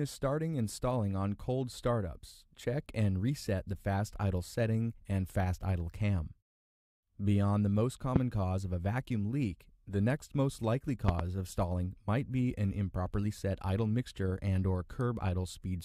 is starting and stalling on cold startups, check and reset the fast idle setting and fast idle cam. Beyond the most common cause of a vacuum leak, the next most likely cause of stalling might be an improperly set idle mixture and or curb idle speed